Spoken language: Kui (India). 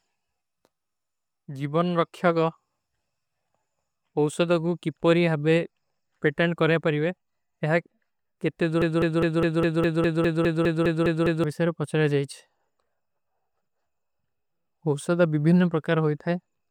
ଜୀଵନ ରଖ୍ଯାଗା ଉସଦା କୋ କିପରୀ ହାବେ ପେଟେଂଡ କରେଂ ପରିଵେ, ଯହାଁ କେତେ ଦୂରା ଇସେରୋ ପଚଲେ ଜାଈଚ। ଜୀଵନ ରଖ୍ଯାଗା ଉସଦା କୋ କିପରୀ ହାବେ ପେଟେଂଡ କରେଂ ପରିଵେ, ଯହାଁ